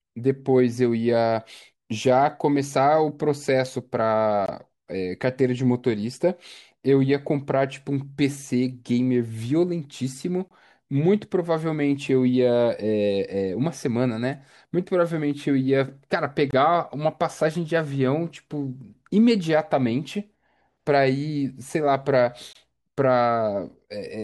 Depois eu ia já começar o processo para carteira de motorista. Eu ia comprar, tipo, um PC gamer violentíssimo. Muito provavelmente eu ia. é, é, uma semana, né? Muito provavelmente eu ia, cara, pegar uma passagem de avião, tipo, imediatamente. Pra ir, sei lá, pra para é,